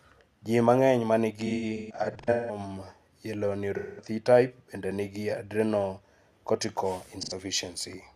ji mang'eny manigi adrenomyeloneuropathy type bende nigi adrenocortical insufficiency.